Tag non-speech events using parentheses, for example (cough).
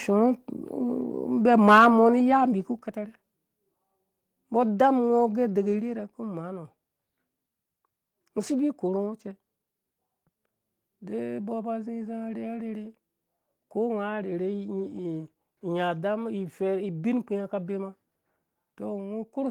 shɔrhu (hesitation) mbi amma mɔ dam ngɔ gɛ deki rhirhɛ ku manɔ ngɔ si vu korhu ngɔ cɛ de mbɔ ba zi za rherha rherha ko nga rherha inya dama ifɛrhi ubin kpii ngɔ ka bema tɔ ngɔ korhu